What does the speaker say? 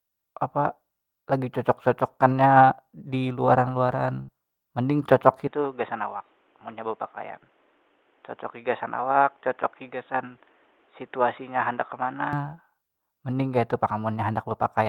Apa lagi cocok cocokannya di luaran luaran mending cocoki tuh gasan awak mun handak bepakaian cocoki gasan awak cocoki gasan situasinya handak ke mana mending kaitu pang amunnya handak bepakaian.